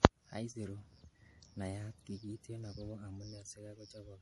Aisiru, nayat ki kiten agobo amune sikai kochobokse